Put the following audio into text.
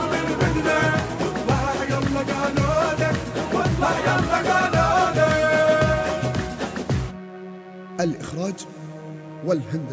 الإخراج والهندسة